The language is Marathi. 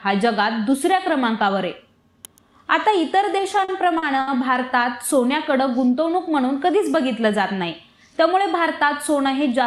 हा जगात दुसऱ्या क्रमांकावर आहे आता इतर देशांप्रमाणे भारतात सोन्याकडं गुंतवणूक म्हणून कधीच बघितलं जात नाही त्यामुळे भारतात सोनं हे